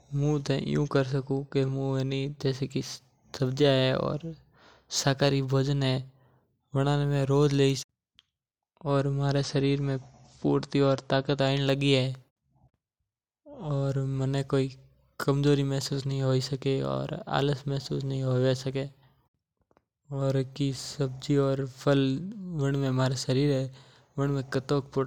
मू तो इयू कर सकु के जो हरी समझिया है सहकारी भोजन है वाने रोज खांवा में ले सकु। वाणे ने खांवा में मने कोई कमजोरी और आलस महसूस कोणी होवे